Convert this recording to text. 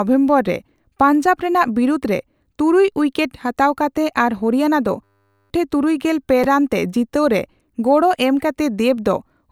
November ᱨᱮ ᱯᱟᱱᱡᱟᱵ ᱨᱮᱱᱟᱜ ᱵᱤᱨᱩᱫᱽ ᱨᱮ ᱛᱩᱨᱩᱭ ᱩᱭᱠᱮᱴ ᱦᱟᱛᱟᱣ ᱠᱟᱛᱮ ᱟᱨ ᱦᱚᱨᱤᱭᱟᱱᱟ ᱫᱚ ᱢᱚᱴᱷᱮ ᱛᱩᱨᱩᱭᱜᱮᱞ ᱯᱮ ᱨᱟᱱ ᱛᱮ ᱡᱤᱛᱟᱹᱣ ᱨᱮ ᱜᱚᱲᱚ ᱮᱢᱠᱟᱛᱮ ᱫᱮᱵ ᱫᱚ